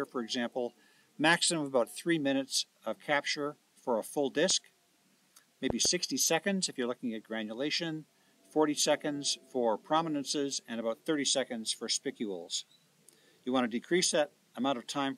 for example, maximum about three minutes of capture for a full disc, maybe 60 seconds if you're looking at granulation, 40 seconds for prominences, and about 30 seconds for spicules. You want to decrease that amount of time